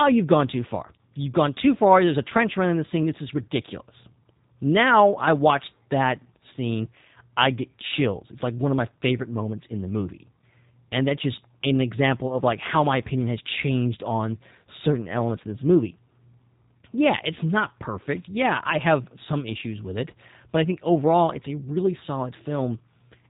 you've gone too far. You've gone too far. There's a trench running this thing. This is ridiculous. Now I watch that scene. I get chills. It's like one of my favorite moments in the movie. And that's just an example of like how my opinion has changed on certain elements of this movie. Yeah, it's not perfect. Yeah, I have some issues with it, but I think overall it's a really solid film